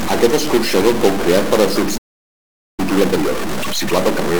Aquest escorxador fou creat per a substituir l'anterior, situat al carrer